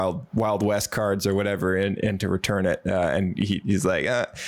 Wild Wild West cards or whatever in, in to return it, uh, and he, he's like, uh,